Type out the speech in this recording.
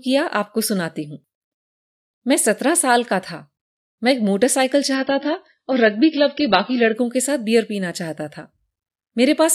किया आपको सुनाती हूं मैं सत्रह साल का था मैं एक मोटरसाइकिल चाहता था और रग्बी क्लब के बाकी लड़कों के साथ बियर पीना चाहता था मेरे पास